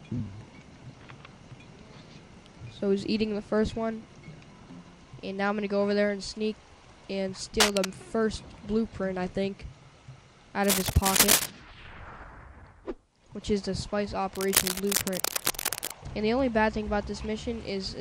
So he's eating the first one. And now I'm going to go over there and sneak and steal the first blueprint, I think, out of his pocket, which is the Spice Operation Blueprint. And the only bad thing about this mission is